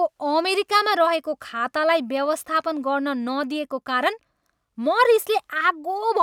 अमेरिकामा रहेको खातालाई व्यवस्थापन गर्न नदिएको कारण म रिसले आगो